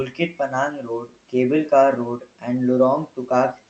Bukit Panjang Road Cable Car Road and Lorong Tukang